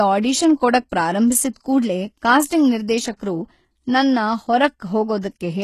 audition ಕೊಡಕ್ ಪ್ರಾರಂಭಿಸಿದ್ ಕೂಡ್ಲೇ ಕಾಸ್ಟಿಂಗ್ ನಿರ್ದೇಶಕ್ರು ನನ್ನ ಹೊರ್ಗ್ ಹೋಗೋದಕ್ಕೆ